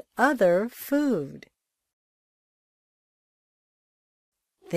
other food.